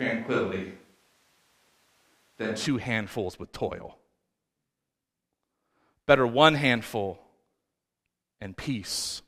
tranquility than two handfuls with toil. Better one handful and peace,